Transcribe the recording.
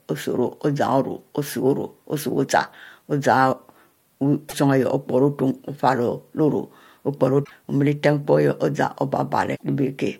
so ozan oru osu biuchle ozan nchong, ozan nchong utuni ofie leh oru opori omle tem epo zan leh bikieh